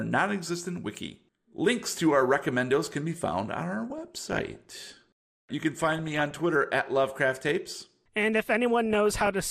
non existent wiki. Links to our recommendos can be found on our website. You can find me on Twitter at LovecraftTapes. And if anyone knows how to